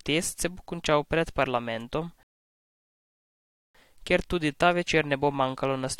Protest se bo končal pred parlamentom, kjer tudi ta večer ne bo manjkalo